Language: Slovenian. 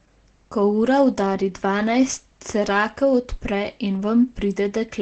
Ko ura udari dvanajst, se rakev odpre in ven pride dekle.